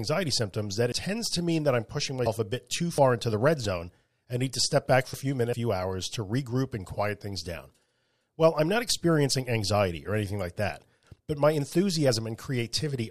anxiety symptoms, that tends to mean that I'm pushing myself a bit too far into the red zone and need to step back for few minutes few hours to regroup and quiet things down. Well, I'm not experiencing anxiety or anything like that, but my enthusiasm and creativity